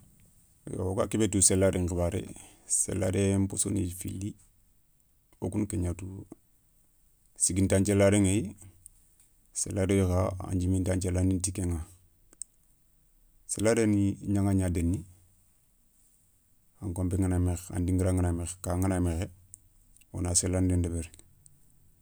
Yo woga kébé tou séladé nkhibaré, séladé nposso ni fili, wo kouna ké gna tou sigintan thiélade ηéyi, séladé yogo kha a ndjiminta nthiélandini ti kéηa, séladé ni gnaηa gna déné, an konpé ngana mékhé, an diguira ngana mékhé ka ngana mékhé, wona sélandé ndébéri,